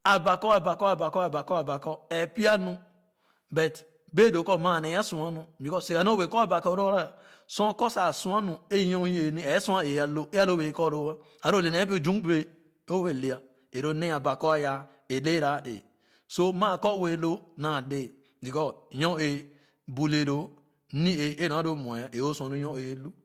aba kɔ aba kɔ aka kɔ aba kɔ ɛɛ pya nu but bee doo kɔ maa nee a sua nu because siga nee o bee kɔ aba loo sor o kɔ sa sua nu e nyor o-ee mi ɛɛ sua é alo e-lo bee yɛ kɔ loo alo o le nee bu zɔnbee é obee le élo nee aba kɔ aya é leera a ee so maa kɔ ue hoo naa le because nyor-ee bu le loo ni-ee é nor alo muɛ é o sua nor ee lu.